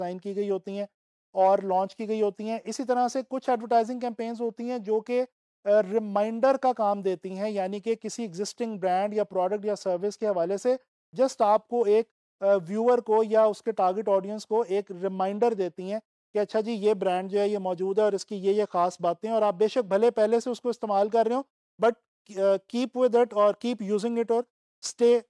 design की गई होती हैं और लॉन्च की गई होती हैं इसी तरह से कुछ एडवर्टाइजिंग कैंपेन्स होती हैं जो कि रिमाइंडर का काम देती हैं यानी कि किसी एग्जिस्टिंग ब्रांड या प्रोडक्ट या सर्विस के हवाले से जस्ट आपको एक व्यूअर को या उसके टारगेट ऑडियंस को एक रिमाइंडर देती हैं कि अच्छा जी ये ब्रांड जो है ये मौजूद है और इसकी ये ये ख़ास बातें और आप बेशक भले पहले से उसको इस्तेमाल कर रहे हो बट कीप विद इट और कीप यूजिंग इट और स्टे